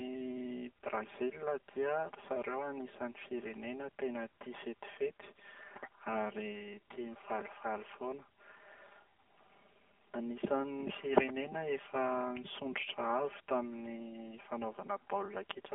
amin’ny Brazila dia ry zareo anisan’ny firenena tena tia fetifety ary tia mifalifaly foana. Anisan’ny firenena efa nisondrotra avo tamin’ny fanaovana baolina kitra